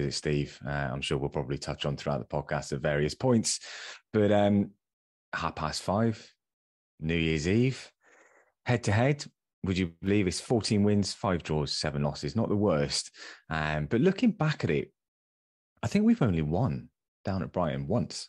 visit, Steve. Uh, I'm sure we'll probably touch on throughout the podcast at various points. But um, half past five, New Year's Eve, head to head, would you believe it's 14 wins, five draws, seven losses? Not the worst. Um, but looking back at it, I think we've only won down at Brighton once